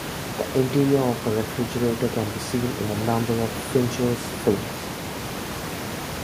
The interior of a refrigerator can be seen in a number of Fincher's films.